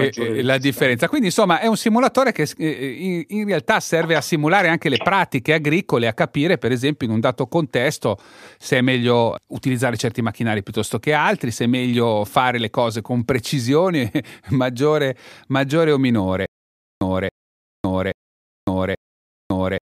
e, e la differenza. Quindi insomma è un simulatore che eh, in, in, realtà serve a simulare anche le pratiche agricole, a capire per esempio in un dato contesto se è meglio utilizzare certi macchinari piuttosto che altri, se è meglio fare le cose con precisione maggiore, maggiore o minore.